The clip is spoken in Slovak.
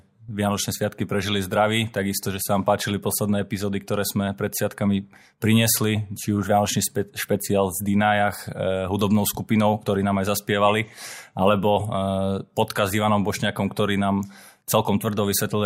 Vianočné sviatky prežili zdraví, takisto, že sa vám páčili posledné epizódy, ktoré sme pred sviatkami priniesli, či už Vianočný spe- špeciál s Dinajach, e, hudobnou skupinou, ktorí nám aj zaspievali, alebo e, podcast s Ivanom Bošňakom, ktorý nám celkom tvrdo vysvetlil